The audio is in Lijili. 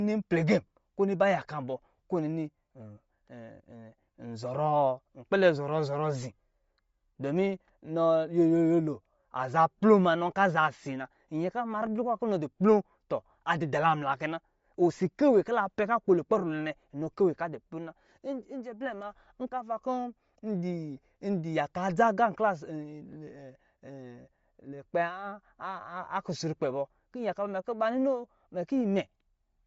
nini nplegen kɔ nini ba yakan kɔ nini nkpɛlɛ zɔrɔ zɔrɔ zi nɔ yoyolo aza plo ma nka za nɔ osi na nyɛ kɔ ame ribla kɛ nɔ dɔ plom tɔ adɔ dalemlakɛ na osi kewe ka ko lukpɛ lulwɛ nɛ ka du plom na blɛ ma nkɔ ndu yaka adza aqa nklas lukpɛ a kusrukpɛ bɔ mɛ kɔ yinini wo.